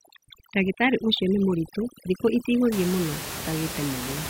Ndagĩtarĩ ũcio nĩ mũritũ thikũ citigũthie mũno atagĩte mwana